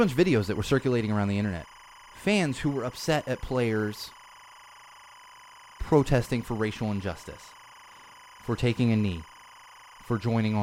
bunch of videos that were circulating around the internet fans who were upset at players protesting for racial injustice, for taking a knee, for joining